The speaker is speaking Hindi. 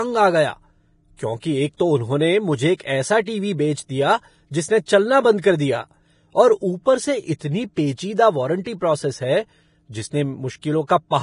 तंग आ गया क्योंकि एक तो उन्होंने मुझे एक ऐसा टीवी बेच दिया जिसने चलना बंद कर दिया और ऊपर से इतनी पेचीदा वारंटी प्रोसेस है जिसने मुश्किलों का